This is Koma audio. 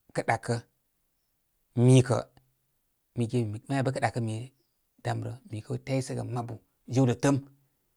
kə' ɗakə. Mikə' mi ge min may piya bə'. Kə ɗakə mi damrə mi kəw tyisəgə mabu jiwlə tə'ə'm